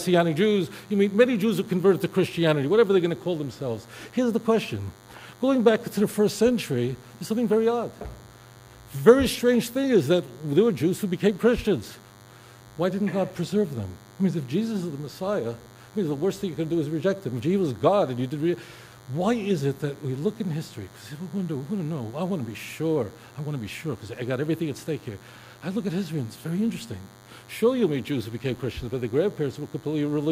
Messianic Jews, you meet many Jews who converted to Christianity, whatever they're going to call themselves. Here's the question. Going back to the first century, there's something very odd. Very strange thing is that there were Jews who became Christians. Why didn't God preserve them? I mean, if Jesus is the Messiah, I mean, the worst thing you can do is reject him. If he was God and you did, why is it that we look in history? Because we want to, we want to know. I want to be sure. I want to be sure because I got everything at stake here. I look at history and it's very interesting. Sure, you meet Jews who became Christians, but the grandparents were completely religious